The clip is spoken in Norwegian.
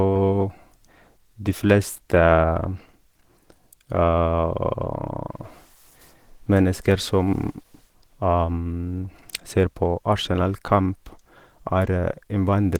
de fleste mennesker som ser på Arsenal-kamp, er innvandrere.